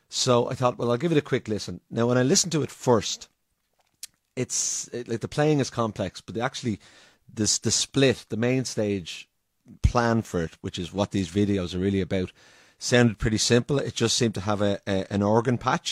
So I thought, well, I'll give it a quick listen. Now, when I listened to it first, it's it, like the playing is complex, but actually, this the split, the MainStage plan for it, which is what these videos are really about, sounded pretty simple. It just seemed to have a, a an organ patch.